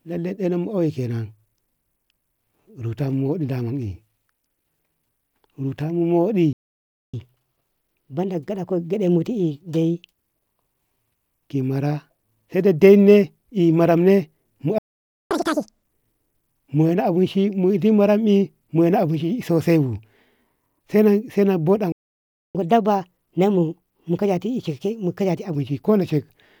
Lallai dena mei kenan ruta mu muɗi daman i rutamu moddi banda gaɗako ko gyeɗeko muti eh ku mara kadda deiyi ki mara kadda maram ne mu onoshi tashi mu wena abinci mu din marayi mu weina abinci sosaai bu sai na budan ko dabba namu mu kayati abinci koyace